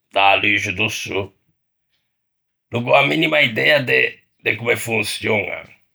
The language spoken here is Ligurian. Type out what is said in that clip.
da-a luxe do sô. No gh'ò a minima idea de comme fonçioñan,